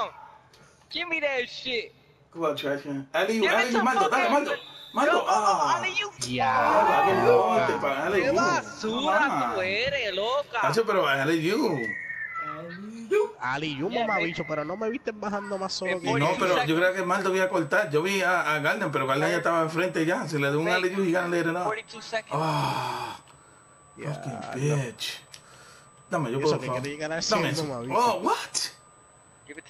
Give me that shit. Come on, trash Mando, dale, Mando. Mando, ah. Ya. basura loca. pero you. Ali, yo me yeah, mamabicho, pero no me viste bajando más solo eh, No, pero yo creo que Maldo voy a cortar. Yo vi a, a Garden, pero Garden ya estaba enfrente ya. Se le dio un Ali y Garden le dio nada. Ah, fucking bitch. Dame, yo puedo. Dame eso. Oh, what? Give it